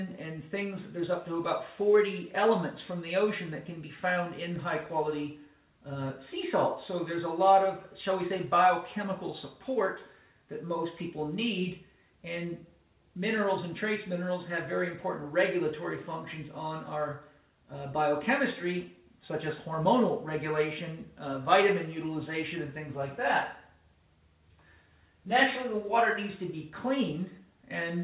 and things, there's up to about 40 elements from the ocean that can be found in high quality uh, sea salt. So there's a lot of, shall we say, biochemical support that most people need. And minerals and trace minerals have very important regulatory functions on our uh, biochemistry, such as hormonal regulation, uh, vitamin utilization, and things like that. Naturally, the water needs to be clean, and